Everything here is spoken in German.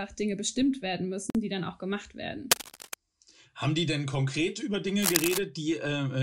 Dinge bestimmt werden müssen, die dann auch gemacht werden. Haben die denn konkret über Dinge geredet, die, äh,